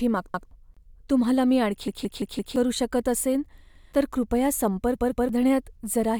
मागतो! तुम्हाला मी आणखी काही मदत करू शकत असेन तर कृपया संपर्क साधण्यात जराही